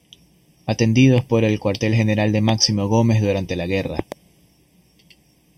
Atendidos por el Cuartel general de Máximo Gómez durante la guerra.